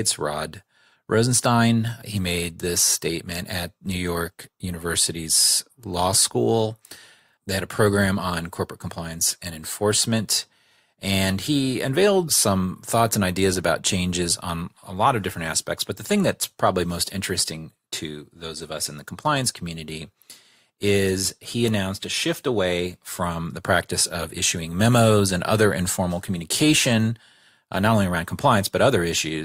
Rod Rosenstein. He made this statement at New York University's law school they had a program on corporate compliance and enforcement. And he unveiled some thoughts and ideas about changes on a lot of different aspects. But the thing that's probably most interesting to those of us in the compliance community is he announced a shift away from the practice of issuing memos and other informal communication, uh, not only around compliance, but other issues,